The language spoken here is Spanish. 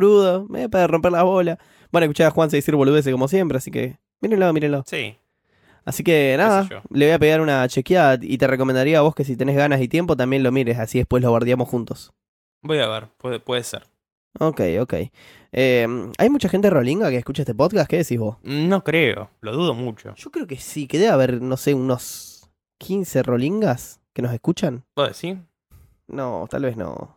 crudo, me para romper la bolas. bueno a a Juanse decir boludeces como siempre, así que mírenlo, mírenlo. Sí. Así que nada, le voy a pegar una chequeada y te recomendaría a vos que si tenés ganas y tiempo también lo mires, así después lo guardiamos juntos. Voy a ver, puede, ser. Ok, ok. Eh, ¿Hay mucha gente rolinga que escucha este podcast? ¿Qué decís vos? No creo, lo dudo mucho. Yo creo que sí, que debe haber, no sé, unos 15 rolingas que nos escuchan. ¿Puede sí No, tal vez no.